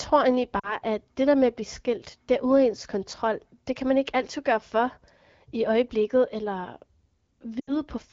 tror egentlig bare, at det der med at blive skilt, det er ens kontrol. Det kan man ikke altid gøre for i øjeblikket, eller vide på